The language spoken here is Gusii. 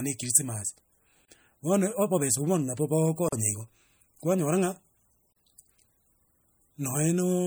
rero ne chrismasi. Bono obobesa obwo nabo bogokonya igo. Kwanyora buna inga. nonya